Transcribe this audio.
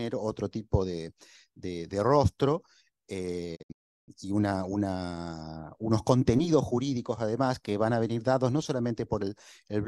otro tipo de rostro eh, y unos contenidos jurídicos además que van a venir dados no solamente por el,